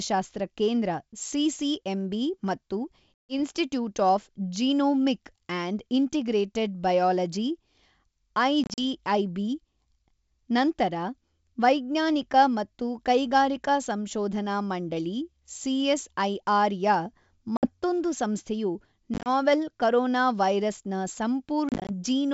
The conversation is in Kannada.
ಜೀವಶಾಸ್ತ್ರ ಕೇಂದ್ರ ಸಿಸಿಎಂಬಿ ಮತ್ತು institute of genomic and integrated biology IGIB ನಂತರ, ವೈಜ್ಞಾನಿಕ ಮತ್ತು ಕೈಗಾರಿಕಾ ಸಂಶೋಧನಾ ಮಂಡಳಿ ಸಿಎಸ್ಐಆರ್ ಯ ಮತ್ತೊಂದು ಸಂಸ್ಥೆಯು ನಾವೆಲ್ ಕರೋನವೈರಸ್ ನ ಸಂಪೂರ್ಣ ಜೀನೋಮ್